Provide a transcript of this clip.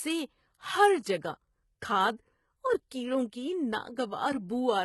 سے ہر جگہ کھاد اور کیڑوں کی ناگوار بو آ